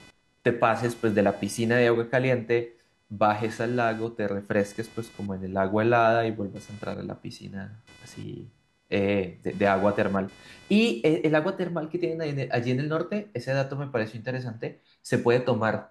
te pases pues de la piscina de agua caliente, bajes al lago, te refresques pues como en el agua helada y vuelvas a entrar a la piscina así eh, de, de agua termal. Y eh, el, agua termal que tienen ahí en el- allí en el norte, ese dato me pareció interesante, se puede tomar.